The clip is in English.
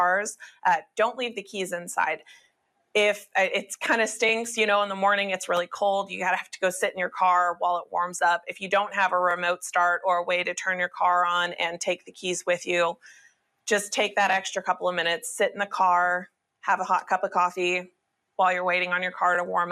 cars, uh, don't leave the keys inside if uh, it kind of stinks, you know, in the morning it's really cold, you gotta have to go sit in your car while it warms up. If you don't have a remote start or a way to turn your car on and take the keys with you, just take that extra couple of minutes, sit in the car, have a hot cup of coffee while you're waiting on your car to warm